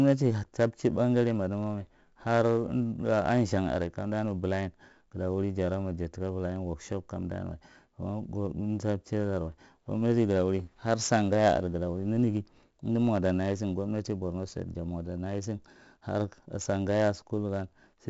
Gomnati ta mchi ɓangare madima mai, har anstama are kamda nu blind, gada wuri jaran ma jar taka blind workshop kamda nua. Kuma ko ata mchiyadar wa. Har sangaya are nanaga amda modernising, gomnati borno state sa modenisina har semgaya school gan